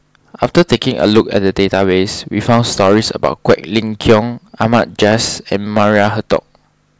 after taking a look at the database we found stories about Quek Ling Kiong Ahmad Jais and Maria Hertogh